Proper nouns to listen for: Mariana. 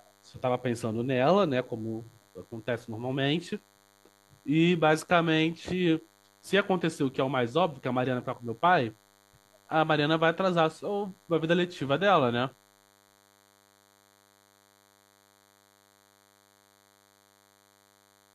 só estava pensando nela, né, como acontece normalmente. E, basicamente, se acontecer o que é o mais óbvio, que é a Mariana ficar com meu pai, a Mariana vai atrasar a sua- a vida letiva dela, né?